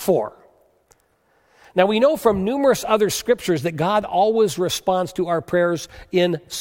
for. Now, we know from numerous other scriptures that God always responds to our prayers in